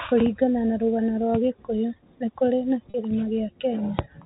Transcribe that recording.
Kũringana na rũgano rwa Gikũyũ, nikũrĩ na kĩrĩma gĩa Kenya.